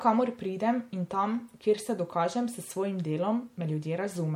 kamor pridem, in tam, kjer se dokažem s svojim delom, me ljudje razumejo.